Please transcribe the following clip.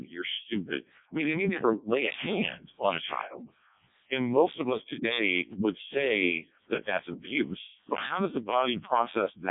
You're stupid. I mean, they may never lay a hand on a child. And most of us today would say that that's abuse. But how does the body process